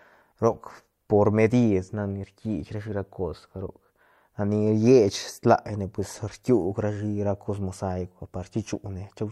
roc por medid nac ni rquiit rashi ra cosga roc la ni riech stlaerane pues rkiug rashi racos mosaicuga par chishune cheu